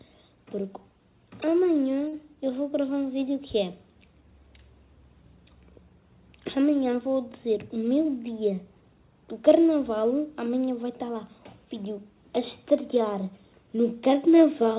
Porque amanhã eu vou gravar um vídeo que é amanhã vou dizer o meu dia do carnaval. Amanhã vai estar lá o vídeo a estrear no carnaval.